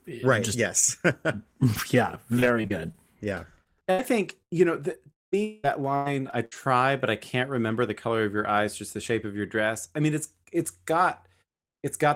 eh, right just, yes yeah very good yeah and I think, you know, the, to me, that line, I try, but I can't remember the color of your eyes, just the shape of your dress. I mean, it's it's got it's got